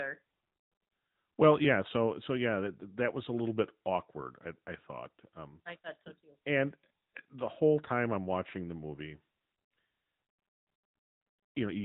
Well, yeah. So, so yeah, that, that was a little bit awkward. I, I thought. Um, I thought so too. And the whole time I'm watching the movie, you know, you